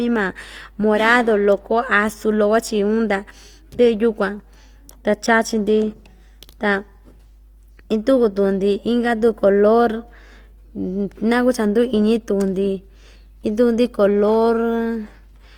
maa morado azu loko‑chi uun ta ndɨꞌɨ yukuan ta chachi‑ndi ta induku tuku‑ndi inka tuku color naku cha nduu iñi tuku‑ndi induku‑ndi color